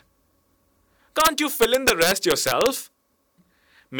Can't you fill in the rest yourself?